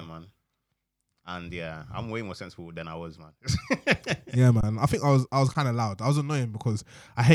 man. And yeah, I'm way more sensible than I was, man. yeah, man. I think I was I was kind of loud. I was annoying because I